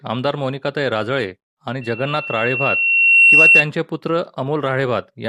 आमदार मोनिकाताई राजळे आणि जगन्नाथ राळेभात किंवा त्यांचे पुत्र अमोल राळेभात